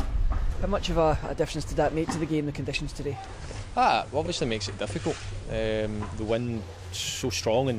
How much of a, a, difference did that make to the game, the conditions today? Ah, obviously makes it difficult. Um, the wind's so strong in